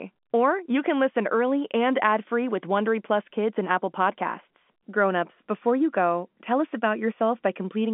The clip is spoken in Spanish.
Or you can listen early and ad-free with Wondery Plus Kids and Apple Podcasts. Grown-ups, before you go, tell us about yourself by completing